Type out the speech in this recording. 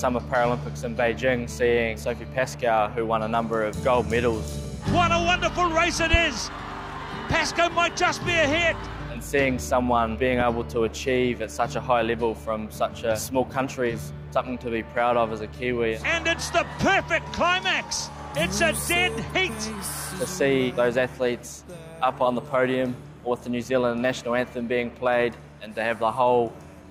Summer Paralympics in Beijing seeing Sophie Pascoe, who won a number of gold medals. What a wonderful race it is! Pascoe might just be ahead. And seeing someone being able to achieve at such a high level from such a small country is something to be proud of as a Kiwi. And it's the perfect climax. It's a dead heat. To see those athletes up on the podium with the New Zealand national anthem being played and to have the whole